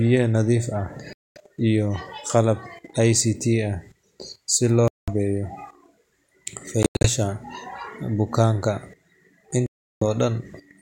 biyaha nadiifka ah, iyo qalab ICT ah si loo habeeyo faylasha bukaanka. Intaas oo dhan